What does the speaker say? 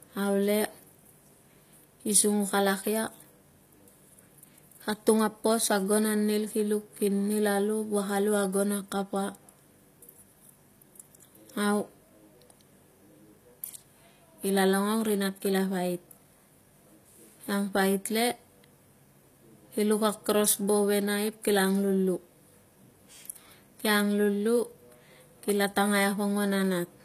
au le ki sunguk alak ia atung a pos agon a nil ki luk ki nila lu agon a kapa au kila longlong rinat kila longlong ri nat kila pait pait le ki luk a krosbow ve naip kila anglulu kiang lulu kila tangai a pongwa na nat